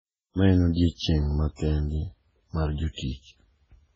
Ma en odiechieng` makende mar jotich.